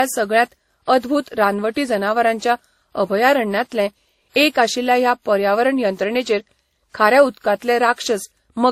सगळ्यांत अदभूत रानवटी जनावरांच्या अभयारण्यांतलें एक आशिल्ल्या ह्या पर्यावरण यंत्रणेचेर खाऱ्या उदकांतले राक्षस मगर